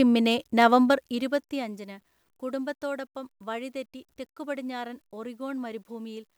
കിമ്മിനെ November ഇരുപത്തിഅഞ്ചിന് കുടുംബത്തോടൊപ്പം വഴിതെറ്റി തെക്കുപടിഞ്ഞാറൻ ഒറിഗോൺ മരുഭൂമിയിൽ